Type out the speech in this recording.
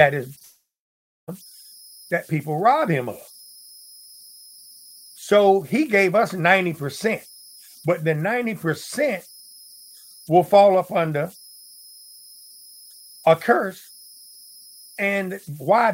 that is that people rob Him of. So He gave us ninety percent, but the ninety percent will fall up under a curse. And why?